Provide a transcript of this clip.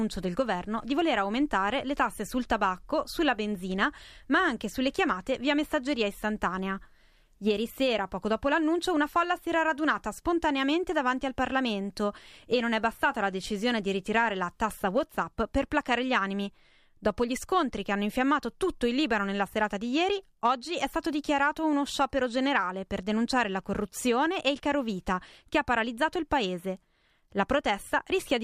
del governo di voler aumentare le tasse sul tabacco, sulla benzina, ma anche sulle chiamate via messaggeria istantanea. Ieri sera, poco dopo l'annuncio, una folla si era radunata spontaneamente davanti al Parlamento e non è bastata la decisione di ritirare la tassa WhatsApp per placare gli animi. Dopo gli scontri che hanno infiammato tutto il Libano nella serata di ieri, oggi è stato dichiarato uno sciopero generale per denunciare la corruzione e il carovita che ha paralizzato il paese. La protesta rischia di